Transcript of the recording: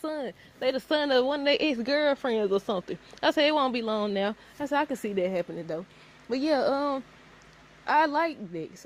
son. They the son of one of their ex girlfriends or something. I said it won't be long now. I said I can see that happening though. But yeah, um, I like this.